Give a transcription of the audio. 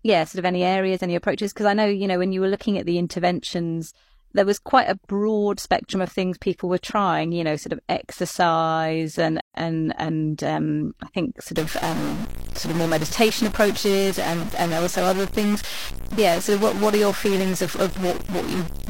yeah, sort of any areas, any approaches because I know, you know, when you were looking at the interventions there was quite a broad spectrum of things people were trying, you know, sort of exercise and and and um, I think sort of um, sort of more meditation approaches and and also other things. Yeah. So what what are your feelings of, of what what you